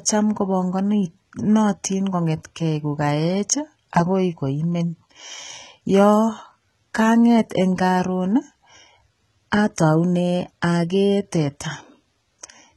kocham kobongonotin kongtkei ko kaech agoi koimen. Yo kanget eng karun, ataune agee teta